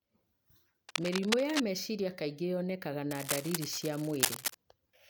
Mĩrimũ ya meciria kaingĩ yonekaga na ndariri cia mwĩrĩ